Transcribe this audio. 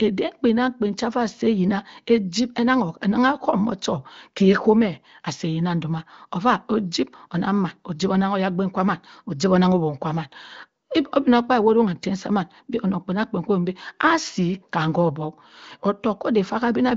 eden kpenamkpen sah vah si eyina ejib enangho enang kuh moh chom keh kooh meh asay eyina duma ovah ojib onanghaman onangha oyagbin saman ojibwo nanghowone saman ibimogkpaabi onongha tem samman bi onong kpenangkpem koh rongha beni be asi kahm ho boug ottohk kodey kah ha binah